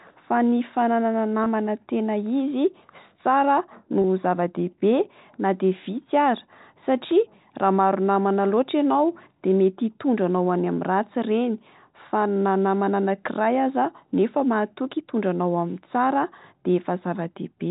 Fa ny fananana namana tena izy sy tsara no zavadehibe na dia vitsy ary. Satria raha maro namana loatra enao de mety hitondra anao any amin'ny ratsy ireny. Fa na namana anakiray aza nefa mahatoky hitondra anao amin'ny tsara de efa zavadehibe